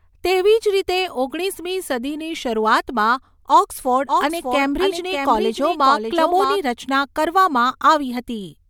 તેવી જ રીતે, ઓગણીસમી સદીની શરૂઆતમાં ઓક્સફૉર્ડ અને કેમ્બ્રિજની કોલેજોમાં ક્લબોની રચના કરવામાં આવી હતી.